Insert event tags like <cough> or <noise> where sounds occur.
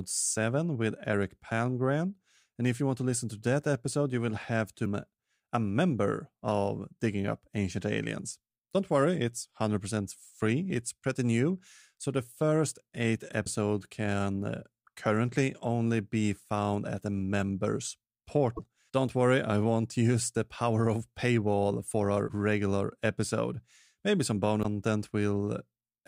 7 with Eric Palmgren. And if you want to listen to that episode, you will have to a member of Digging Up Ancient Aliens. Don't worry, it's 100% free. It's pretty new. So the first eight episode can uh, currently only be found at the members portal. Don't worry, I won't <laughs> use the power of paywall for our regular episode. Maybe some bonus content will